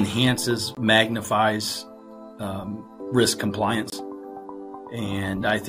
enhances, magnifies um, risk compliance. And I